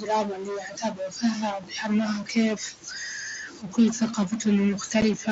الدراما اللي نتابعوا فيها ونحملوها كيف، وكل ثقافتهم المختلفة